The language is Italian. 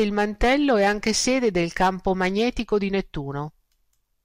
il mantello è anche sede del campo magnetico di Nettuno.